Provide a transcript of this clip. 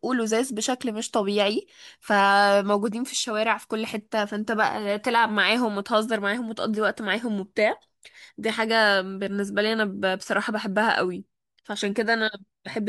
لذاذ بشكل مش طبيعي فموجودين في الشوارع في كل حتة فانت بقى تلعب معاهم وتهزر معاهم وتقضي وقت معاهم وبتاع دي حاجة بالنسبة لي انا ب- بصراحة بحبها قوي فعشان كده انا بحب